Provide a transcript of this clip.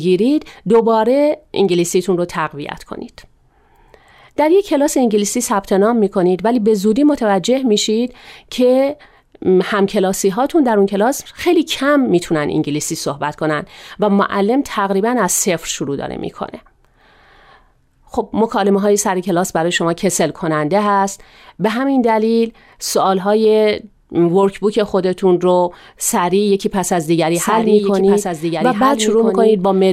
بگیرید دوباره انگلیسیتون رو تقویت کنید. در یک کلاس انگلیسی ثبت نام میکنید ولی به زودی متوجه میشید که همکلاسی هاتون در اون کلاس خیلی کم میتونن انگلیسی صحبت کنن و معلم تقریبا از صفر شروع داره میکنه. خب مکالمه های سر کلاس برای شما کسل کننده هست به همین دلیل سوال های بوک خودتون رو سریع یکی پس از دیگری حل می کنید و بعد شروع می کنید با